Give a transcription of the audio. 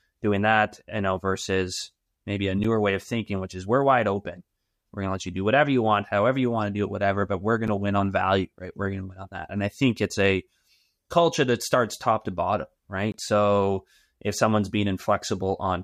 doing that, you know, versus maybe a newer way of thinking, which is we're wide open. We're going to let you do whatever you want, however you want to do it, whatever, but we're going to win on value, right? We're going to win on that. And I think it's a culture that starts top to bottom, right? So if someone's being inflexible on